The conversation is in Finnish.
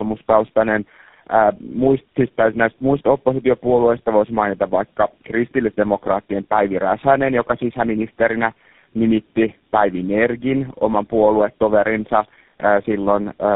kokoomustaustainen. Ää, muist, siis näistä muista oppositiopuolueista voisi mainita vaikka kristillisdemokraattien Päivi Räsänen, joka sisäministerinä nimitti Päivi Nergin, oman puoluetoverinsa, ää, silloin